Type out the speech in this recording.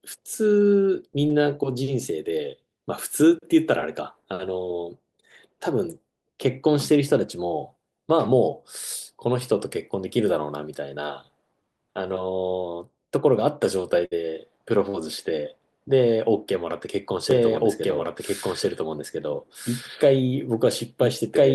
普通、みんなこう人生で、まあ普通って言ったらあれか、あのー、多分結婚してる人たちも、まあもう、この人と結婚できるだろうな、みたいな、あのー、ところがあった状態でプロポーズして、で、OK もらって結婚してると思うんですけど、一回僕は失敗してて、